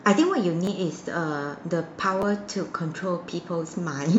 I think what you mean is err the power to control people's mind